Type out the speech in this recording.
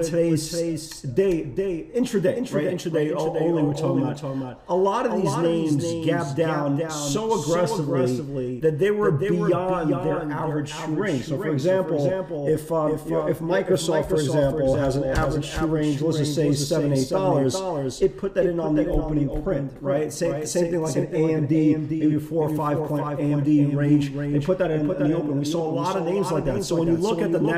with with today's day intraday right intraday only we're talking about a lot of these names gap down so aggressively that they were beyond their average true range. So, for example, if um, you know, if Microsoft, for example, has an average true range, let's just say seven eight dollars, it put that in on the opening print, right? Same, the same thing like an AMD, maybe four or five point AMD range. They put that in, in the open. We saw a lot of names like that. So when you look